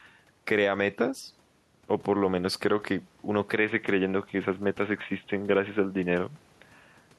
crea metas, o por lo menos creo que uno crece creyendo que esas metas existen gracias al dinero.